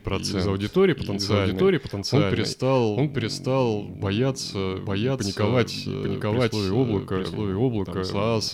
1% из аудитории потенциальной, он перестал бояться и паниковать э, при слове облако,